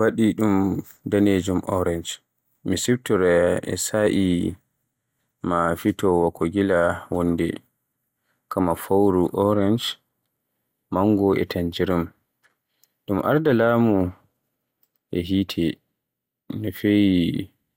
mbaɗi ɗum danejum orang. Mi siftoroya sa’ayi maa fitowa ko gila wulnde. Kama fowru orange, mango, e tangerine. Dum arda laamu e hiite, no feƴƴi,